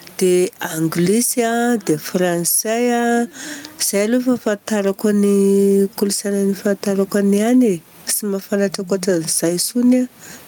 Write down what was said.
dia englisy a, dia frantsay. Izay aloha ny fahafantarako ny kolontsainy, fahafantarako ny any e. Tsy mahafantatra ankoatra an'izay intsony aho.